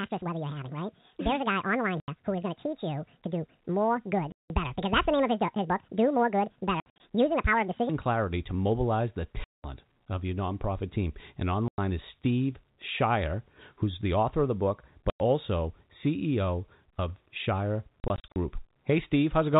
disastrous weather you're having, right? There is a guy on the line here who is going to teach you to do more good better because that's the name of his do- his book, Do More Good Better, using the power of decision clarity to mobilize the talent of your nonprofit team. And on the line is Steve Scheier, who's the author of the book, but also CEO of Scheier Plus Group. Hey, Steve, how's it